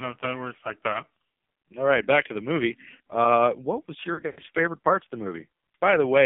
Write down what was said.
know if that works like that. All right, back to the movie. Uh, what was your guys' favorite parts of the movie? By the way,